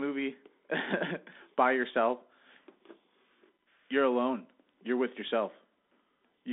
movie by yourself, you're alone. You're with yourself. You